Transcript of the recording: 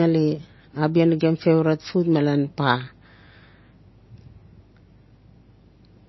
nglai abia nagem favourite food malen paa